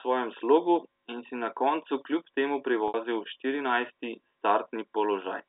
svojem slogu in si na koncu kljub temu privozil štirinajsti startni položaj.